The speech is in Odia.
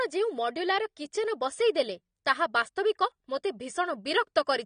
ଯେଉଁ ମଡ୍ୟୁଲାର କିଚେନ ବସେଇଦେଲେ, ତାହା ବାସ୍ତବିକ ମୋତେ ଭୀଷଣ ବିରକ୍ତ କରିଛି।